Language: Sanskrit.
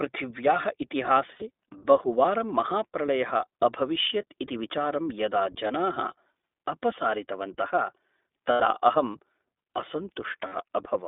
पृथिव्याः इतिहासे बहुवारं महाप्रलयः अभविष्यत् इति विचारं यदा जनाः अपसारितवन्तः तदा अहं असन्तुष्टः अभवम्।